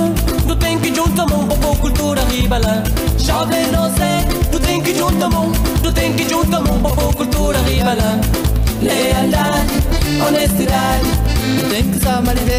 Tu tem que juntar mão cultura ribalã Jovem inocente, tu tem que juntar mão Tu tem que juntar cultura ribalã Lealdad, honestidad, tengo amar y